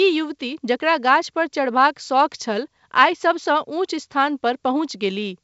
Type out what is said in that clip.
ई युवती जकरा गाछपर चढ़बाक शौख छल, आइ सभसँ ऊँच स्थान पर पहुँचि गेलीह।